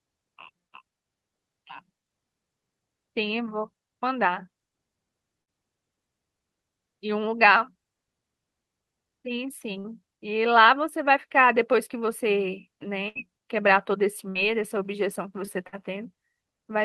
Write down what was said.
sim, eu vou mandar. E um lugar, sim, sim. E lá você vai ficar, depois que você, né, quebrar todo esse medo, essa objeção que você tá tendo, vai